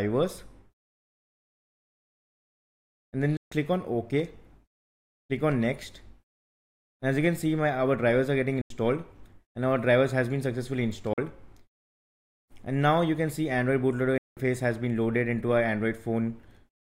drivers and then click on ok click on next and as you can see my our drivers are getting installed and our drivers has been successfully installed and now you can see Android bootloader interface has been loaded into our Android phone